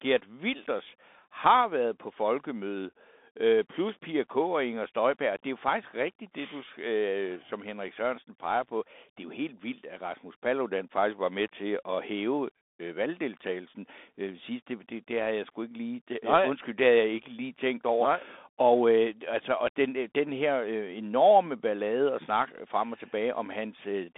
Gert Wilders, har været på folkemøde øh, plus Pia K. og Inger Støjberg. Det er jo faktisk rigtigt, det du, øh, som Henrik Sørensen peger på. Det er jo helt vildt, at Rasmus Paludan faktisk var med til at hæve øh, valgdeltagelsen øh, sidst. Det, det, det har jeg sgu ikke lige... Det, Nej. undskyld, det har jeg ikke lige tænkt over. Nej. Og, øh, altså, og den, øh, den her øh, enorme ballade og snak frem og tilbage om hans øh,